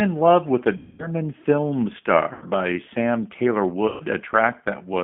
in Love with a German Film Star by Sam Taylor Wood, a track that